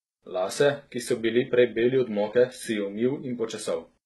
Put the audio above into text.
Lase, ki so bili prej beli od moke, si je umil in počesal.